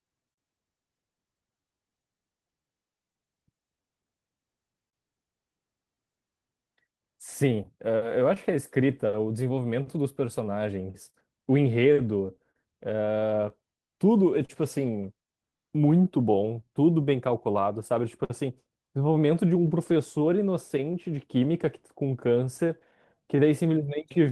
Sim, eh, eu acho que a escrita, o desenvolvimento dos personagens, o enredo, eh, tudo é, tipo assim, muito bom, tudo bem calculado, sabe? Tipo assim, desenvolvimento de um professor inocente de química que- com câncer, que daí simplesmente